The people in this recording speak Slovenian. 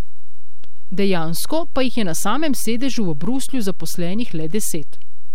Dejansko pa jih je na samem sedežu v Bruslju zaposlenih le deset.